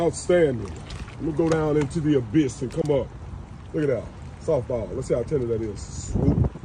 outstanding. I'm gonna go down into the abyss and come up. Look at that. Softball. Let's see how tender that is. Swoop.